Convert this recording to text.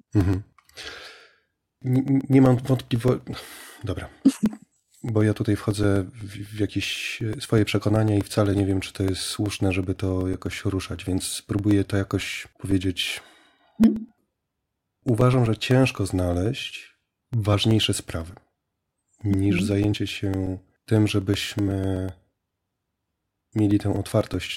Mhm. Nie, nie mam wątpliwości. Dobra bo ja tutaj wchodzę w, w jakieś swoje przekonania i wcale nie wiem, czy to jest słuszne, żeby to jakoś ruszać, więc spróbuję to jakoś powiedzieć. Hmm? Uważam, że ciężko znaleźć ważniejsze sprawy niż hmm. zajęcie się tym, żebyśmy mieli tę otwartość